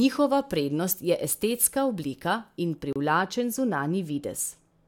Njihova prednost je estetska oblika in privlačen zunanji videz.